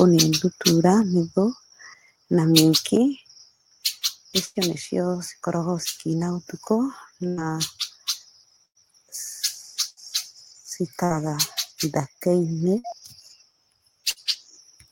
nĩ ndutura, mithũ na mĩki. Icio nĩcio cikoragwo cikĩina ũtukũ, na cikaraga ithaka-inĩ.